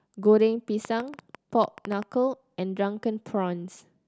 Goreng Pisang Pork Knuckle and Drunken Prawns